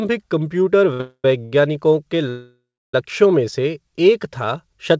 computer वैज्ञानिकों के लक्ष्यों में से एक था